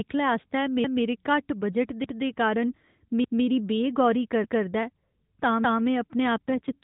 साइकलै आस्तै मेरे घट्ट बजट दे कारण मेरी बे गौरी करदा ऐ तां में अपने आपै च